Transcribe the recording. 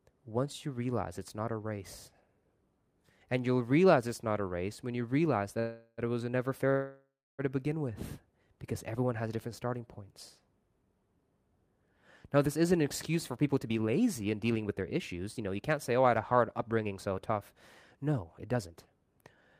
once you realize it's not a race. And you'll realize it's not a race when you realize that it was never fair to begin with because everyone has different starting points. Now, this isn't an excuse for people to be lazy in dealing with their issues. You know, you can't say, oh, I had a hard upbringing, so tough. No, it doesn't.